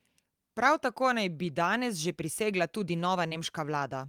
Prav tako naj bi danes že prisegla tudi nova nemška vlada.